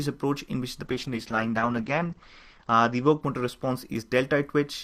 approach in which the patient is lying down again. Uh, the evoke motor response is deltoid twitch